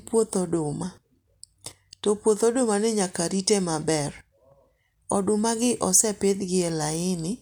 puoth oduma to puoth odumani nyaka rite maber, odumagi osepithgie e laini